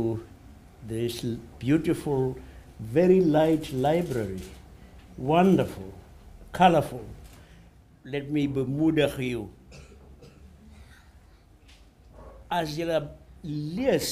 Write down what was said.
this beautiful, very light library. Wonderful colorful. Let me bemoedig you. As you less,